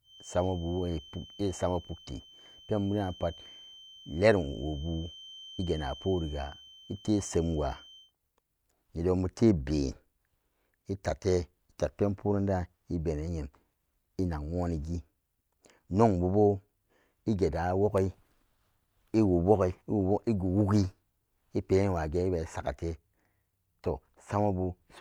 Samabu esama pukte penbu da'an pot lerumwobu egenaporiga ete semwa nedonbute be'en etate etat penporan da'an ebeni nyam inak nwonigi nong bubo eget da woggoi eusub woggai ewowo-egu woggi epeen nyam wageen ebai sakate to samabu